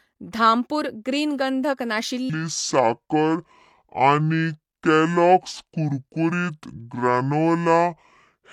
Dhampur green गंधक नाशिल्ली साकर आनी कॅलॉग्स कुरकुरीत ग्रानोला